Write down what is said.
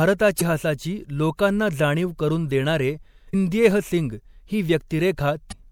भारताच्या इतिहासाची लोकांना जाणीव करून देणारे इंद्येह सिंग ही व्यक्तिरेखा